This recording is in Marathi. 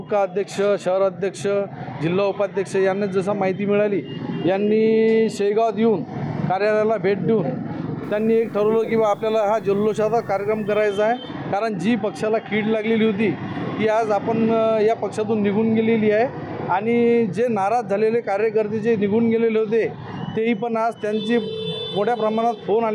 तालुका अध्यक्ष शहर अध्यक्ष जिल्हा उपाध्यक्ष यांना जसं माहिती मिळाली यांनी शेगावात येऊन कार्यालयाला भेट देऊन त्यांनी एक ठरवलं की बा आपल्याला हा जल्लोषाचा कार्यक्रम करायचा आहे कारण जी पक्षाला कीड लागलेली होती ती आज आपण या पक्षातून निघून गेलेली आहे आणि जे नाराज झालेले कार्यकर्ते जे निघून गेलेले होते तेही पण आज त्यांची मोठ्या प्रमाणात फोन